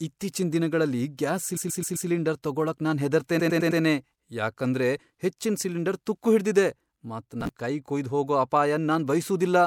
ಇತ್ತೀಚಿನ್ ದಿನಗಳಲ್ಲಿ gas cylinder ತಗೋಳಕ್ ನಾನ್ ಹೆದರ್ತ್ತೇನೆ ಯಾಕಂದ್ರೆ ಹೆಚ್ಚಿನ್ ಸಿಲಿಂಡರ್ ತುಕ್ಕು ಹಿಡ್ದಿದೆ ಮತ್ ನನ್ ಕೈ ಕುಯ್ದು ಹೋಗೋ ಅಪಾಯನ್ ನಾನ್ ಬಯ್ಸುದಿಲ್ಲ.